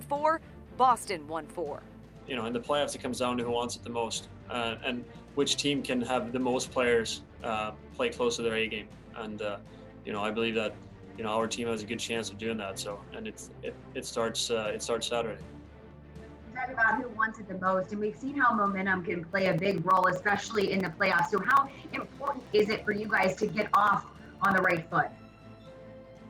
four, Boston won four. You know, in the playoffs, it comes down to who wants it the most uh, and which team can have the most players uh, play close to their A game, and uh, you know I believe that you know our team has a good chance of doing that. So, and it's it, it starts uh, it starts Saturday. talk about who wants it the most, and we've seen how momentum can play a big role, especially in the playoffs. So, how important is it for you guys to get off on the right foot?